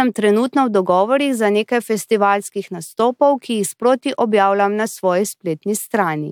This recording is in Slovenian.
sem trenutno v dogovorih za nekaj festivalskih nastopov, ki jih sproti objavljam na svoji spletni strani.